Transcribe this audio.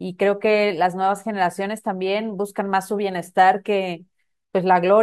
y creo que las nuevas generaciones también buscan más su bienestar que pues la gloria,